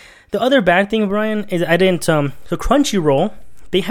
the other bad thing, Brian, is I didn't. Um, so Crunchyroll, they have